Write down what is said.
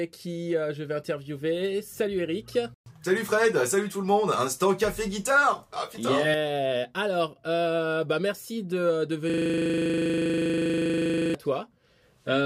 qui euh, je vais interviewer. Salut Eric. Salut Fred, salut tout le monde. Instant café guitare. Ah Alors, euh, bah merci de, venir toi.